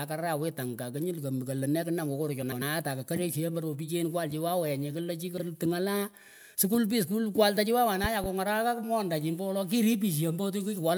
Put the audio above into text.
arawet angah knywull kelehnee knam kokorochenae takerorosheghah ombo ropiy kwal chih wawenyih klah chih kalitughala skull fees kwtuah chih wananae akagharakah mondanyih ombo wolo kiripishah ombo wolo kikwala